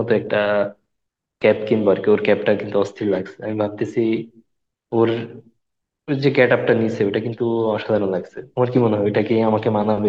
মতো একটা ক্যাপ কিনবো আর কি ওর ক্যাপটা কিন্তু অস্থির লাগছে আমি ভাবতেছি ওর ওর যে গেট আপটা নিছে ওটা কিন্তু অসাধারণ লাগছে তোমার কি মনে হয় ওইটা কি আমাকে মানাবে